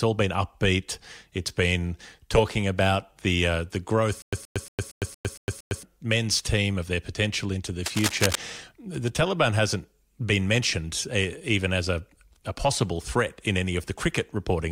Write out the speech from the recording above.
all been upbeat. It's been talking about the uh, the growth men's team of their potential into the future. The Taliban hasn't been mentioned uh, even as a, a possible threat in any of the cricket reporting